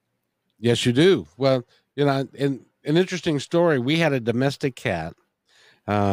Yes, you do. Well, you know, in an interesting story, we had a domestic cat